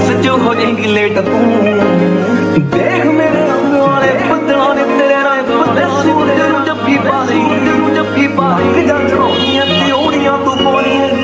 'ਚ ਹੋ ਜਾਏਗੀ ਲੇਟ ਤੂੰ ਦੇਖ ਮੇਰੇ ਅੰਗ ਵਾਲੇ ਬੱਦਲਾਂ ਨੇ ਤੇਰੇ ਰੰਗ ਵਾਲੇ ਸੂਰਜ ਨੂੰ ਜੱਫੀ ਪਾ ਲਈ ਨੱਕ ਜਾਂ ਚੜਾਉਣੀਆਂ ਤੇ ਓੜੀਆਂ ਤੂੰ ਪਾਉਣੀਆਂ